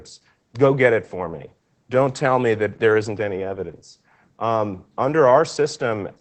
Go get it for me. Don't tell me that there isn't any evidence. Um, under our system,